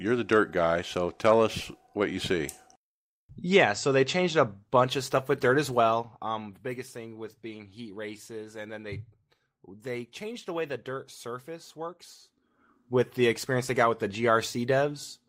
You're the dirt guy, so tell us what you see. Yeah, so they changed a bunch of stuff with dirt as well. Um, the biggest thing with being heat races, and then they they changed the way the dirt surface works with the experience they got with the GRC devs.